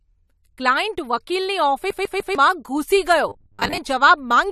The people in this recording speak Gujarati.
ક્લાયન્ટ વકીલની ઓફિસમાં ઘૂસી ગયો અને જવાબ માંગ્યો!